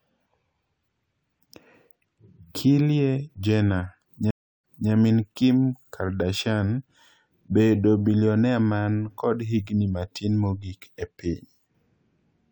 Kylie Jenner:Nyamin Kim Kardashian bedo billionea man kod higni matin mogik epiny